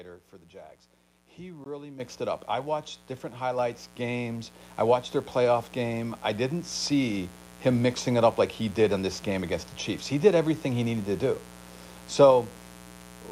for the Jags. He really mixed it up. I watched different highlights, games, I watched their playoff game. I didn't see him mixing it up like he did in this game against the Chiefs. He did everything he needed to do. So,